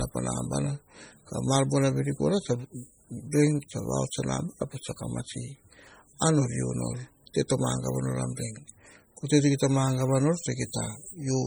pa nabana, ma ar buar veri kkora bank tsa vahots a na boma, pa ma tsi ar nor u nor o te to maga va no a bank po te to kita magava